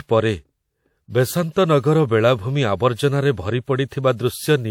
ପରେ, ବେସାନ୍ତ ନଗର ବେଳାଭୂମି ଆବର୍ଜନାରେ ଭରିପଡ଼ିଥିବା ଦୃଶ୍ୟ